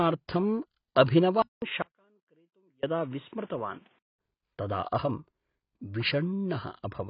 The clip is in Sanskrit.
अभिनवान् यदा विस्मृतवान् तदा अहं विषण्णः अभवम्।